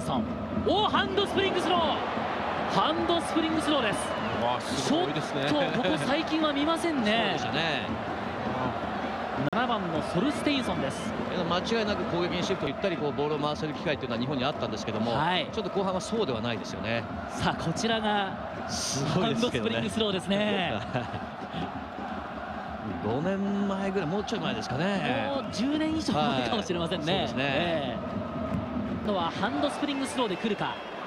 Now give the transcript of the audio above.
ソンおハンドスプリングスローハンドスプリングスローです、ね、ちょっとここ最近は見ませんね7番のソルステインソンです間違いなく攻撃にシフトゆったりこうボールを回せる機会というのは日本にあったんですけども、はい、ちょっと後半はそうではないですよねさあこちらがすごいですけど、ね、スプリングスローですね5 年前ぐらいもうちょい前ですかねもう10年以上前かもしれませんね、はい、そうですね、えー、とはハンドスプリングスローで来るか